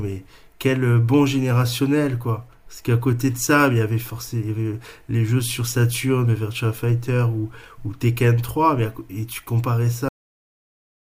mais quel euh, bon générationnel, quoi. Parce qu'à côté de ça, il y avait forcément les jeux sur Saturn, Virtua Fighter ou, ou Tekken trois Mais à co- et tu comparais ça